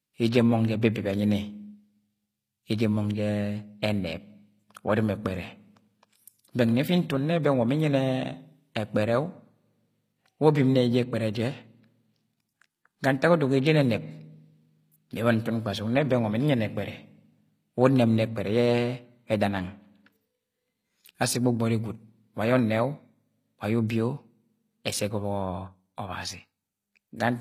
eje ẹmong jẹ ẹbibip enyi ni, eje ẹmọng jẹ ẹnẹp wa ọdɨm ẹkpẹrẹ, bẹng nni nfi ntun nnẹ wa bi nyẹnẹ ẹkpẹrẹ-o, ubib ni ege ekpere je-o gayẹodo eje ẹnẹnep mí nboní ntum kpasuk nne wa ọmẹn nyẹn ẹkpẹrẹ wu unẹp ni ẹkpẹrẹ yẹ eganang asi gbọgbọri gwud wa yẹ ọnnẹ-o, wa yẹ ubi-o ẹsse ga obok obazi, ga